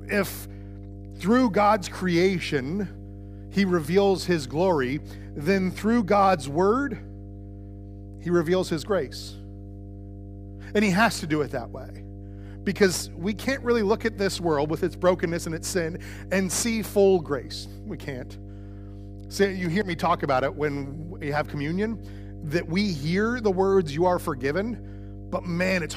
if through God's creation, he reveals his glory, then through God's word, he reveals his grace. And he has to do it that way because we can't really look at this world with its brokenness and its sin and see full grace. We can't. So you hear me talk about it when we have communion that we hear the words, you are forgiven, but man, it's